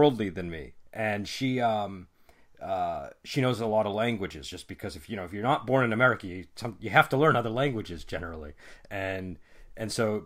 worldly than me, and she um, uh, she knows a lot of languages just because if you know if you're not born in America, you you have to learn other languages generally. And and so